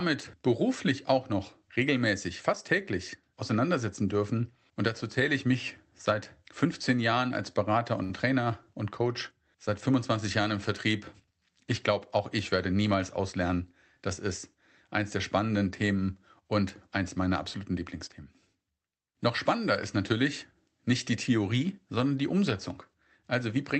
damit beruflich auch noch regelmäßig, fast täglich auseinandersetzen dürfen. Und dazu zähle ich mich seit 15 Jahren als Berater und Trainer und Coach, seit 25 Jahren im Vertrieb. Ich glaube, auch ich werde niemals auslernen. Das ist eins der spannenden Themen und eins meiner absoluten Lieblingsthemen. Noch spannender ist natürlich nicht die Theorie, sondern die Umsetzung. Also wie bringe